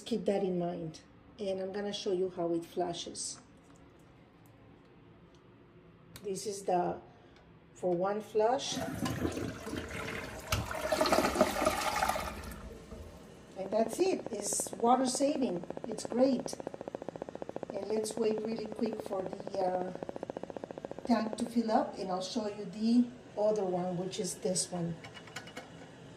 keep that in mind. And I'm gonna show you how it flashes. This is the for one flush. And that's it. It's water saving. It's great. And let's wait really quick for the uh, tank to fill up and I'll show you the other one, which is this one.